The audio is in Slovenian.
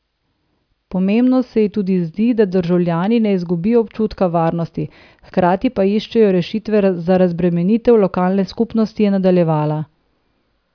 Pomembno se ji tudi zdi, da državljani ne izgubijo občutka varnosti, hkrati pa iščejo rešitve za razbremenitev lokalne skupnosti, je nadaljevala.